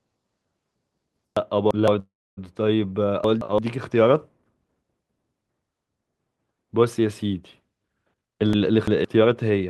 لا برضه طيب آه، اقول ديك اختيارات بص يا سيدي ال ال الاختيارات هي